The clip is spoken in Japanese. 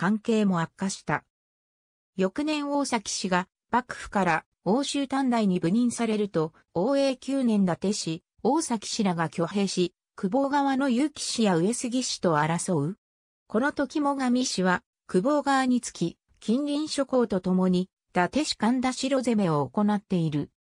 関係も悪化した。翌年大崎氏が幕府から欧州短大に赴任されると、応永9年伊達氏、大崎氏らが挙兵し、久保川の結城氏や上杉氏と争う。この時最上氏は、久保川につき、近隣諸侯と共に、伊達氏神田城攻めを行っている。